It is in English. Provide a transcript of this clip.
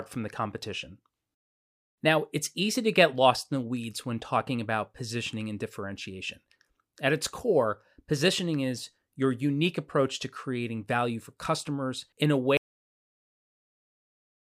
from the competition. Now, it's easy to get lost in the weeds when talking about positioning and differentiation. At its core, positioning is your unique approach to creating value for customers in a way elsewhere.